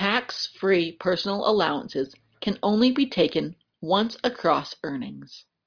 Tax free Personal allowances can only be taken once across earnings.